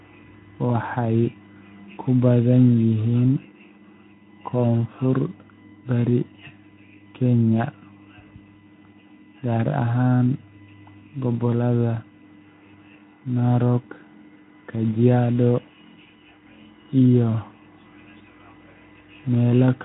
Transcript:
waxay ku badan yihiin koonfur-bari Kenya, gaar ahaan gobollada Narok, Kajiado, iyo parts